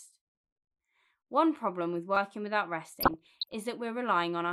One problem with working without resting is that we're relying on